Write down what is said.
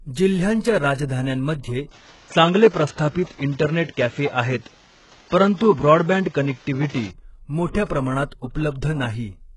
जिल्ह्यांच्या राजधान्यांमध्ये चांगले प्रस्थापित इंटरनेट कॅफे आहेत, परंतु ब्रॉडबँड कनेक्टिव्हिटी मोठ्या प्रमाणात उपलब्ध नाही.